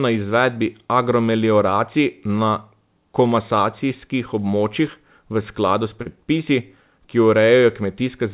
izvedbi agromelioracij na komasacijskih območjih v skladu s predpisi, ki urejajo kmetijska